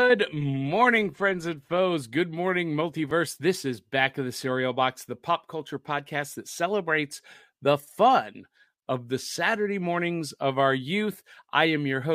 Good morning, friends and foes. Good morning, multiverse. This is Back of the Cereal Box, the pop culture podcast that celebrates the fun of the Saturday mornings of our youth. I am your